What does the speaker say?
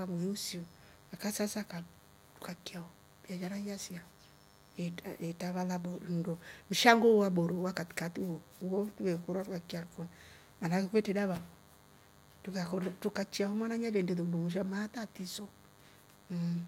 mwiiu siu akasasa trukatriao biashara yasiya, ye trava la nndo mshango wa bor wa katikati oh ni wo tuvekora ukaikya rikoni, maan ake kwtre dava fo trukachiya ho mwana eendelia undusha maa tratiso mmm.